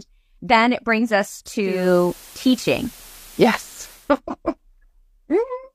then it brings us to teaching. Yes.